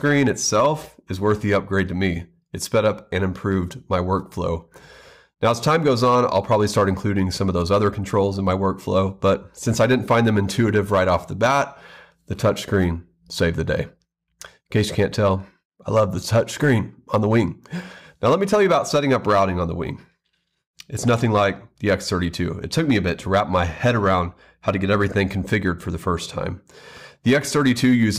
itself is worth the upgrade to me. It sped up and improved my workflow. Now, as time goes on, I'll probably start including some of those other controls in my workflow, but since I didn't find them intuitive right off the bat, the touchscreen saved the day. In case you can't tell, I love the touchscreen on the wing. Now, let me tell you about setting up routing on the wing. It's nothing like the X32. It took me a bit to wrap my head around how to get everything configured for the first time. The X32 uses